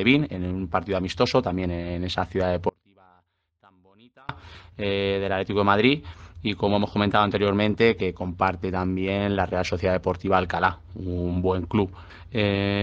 Alevín en un partido amistoso, también en esa ciudad deportiva eh, del Atlético de Madrid. Y como hemos comentado anteriormente, que comparte también la Real Sociedad Deportiva Alcalá, un buen club.